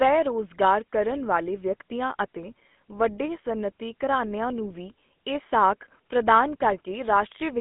ਸਵੈ ਰੋਜ਼ਗਾਰ ਕਰਨ ਵਾਲੇ ਵਿਅਕਤੀਆਂ ਅਤੇ ਵੱਡੇ ਸਨਅਤੀ ਘਰਾਣਿਆਂ ਨੂੰ ਵੀ ਇਹ ਸਾਖ ਪ੍ਰਦਾਨ ਕਰਕੇ ਰਾਸ਼ਟਰੀ